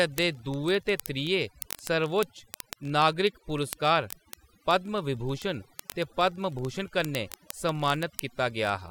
दे दुए ते त्रिये सर्वोच्च नागरिक पुरस्कार पद्म विभूषण ते पद्म भूषण कन्नै सम्मानत कीता गेआ हा।